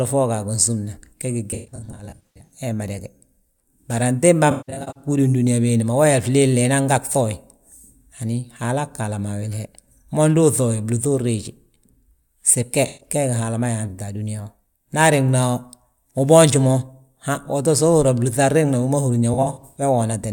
fo uga ginsúmna ge gí gyaaŧin Haala gtída ha mada ge; Bari antimbaa mmada ga bagúudi, dúniyaa wiindi ma wo yaa, flee flee inan ga agŧooye gfooye, hani Haala ga alami uwili he. Mo ndu uŧooye blúŧi unriiji, gsib ge gee gi Haala ma yaantite a dúniyaa ma. Nda ariŋna u boonji mo, han so uhúri yaa blúŧi anriŋna wi ma húrin yaa wo we woonate